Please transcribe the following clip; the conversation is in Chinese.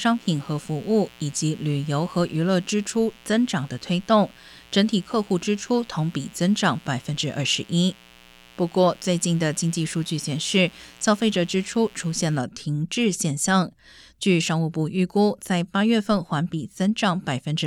商品和服务以及旅游和娱乐支出增长的推动，整体客户支出同比增长百分之二十一。不过，最近的经济数据显示，消费者支出出现了停滞现象。据商务部预估，在八月份环比增长百分之